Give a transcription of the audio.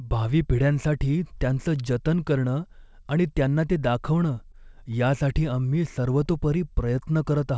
भावी पिढ्यांसाठी त्यांचं जतन करणं आणि त्यांना ते दाखवणं यासाठी आम्ही सर्वतोपरी प्रयत्न करत